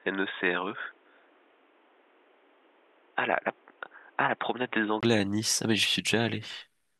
N-E-C-R-E. Ah la, la, ah, la promenade des Anglais à Nice. Ah mais j'y suis déjà allé.